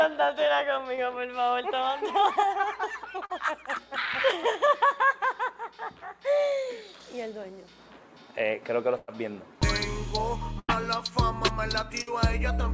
tatera conmigo, por favor, tomando. y el dueño. Eh, creo que lo estás viendo. Tengo mala fama, me la tiro a ella, también